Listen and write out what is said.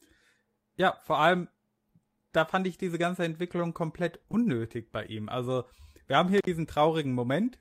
Ja, vor allem, da fand ich diese ganze Entwicklung komplett unnötig bei ihm. Also, wir haben hier diesen traurigen Moment.